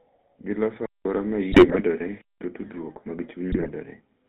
Giloso alwora ma yie medore kendo tudruok mag chuny medore.